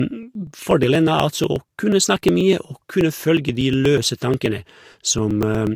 fordelen er altså å kunne snakke mye og kunne følge de løse tankene som